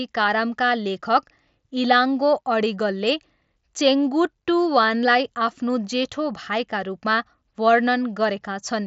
लेखक इलाङ्गो अडिगलले चेङ्गुट्टुवानलाई आफ्नो जेठो भाइका रूपमा वर्णन गरेका छन्।